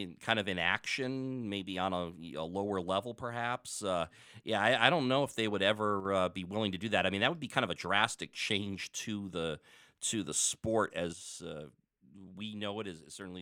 in kind of in action, maybe on a, a lower level, perhaps. Uh, yeah, I, I, don't know if they would ever uh, be willing to do that. I mean, that would be kind of a drastic change to the to the sport as uh, we know it, as certainly